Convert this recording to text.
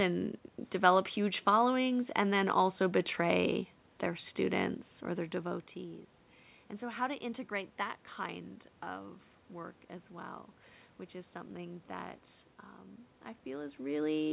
and develop huge followings and then also betray their students or their devotees. And so, how to integrate that kind of work as well, which is something that um, I feel is really,